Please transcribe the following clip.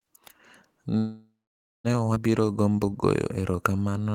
Ne owacho obiro gombo goyo erokamano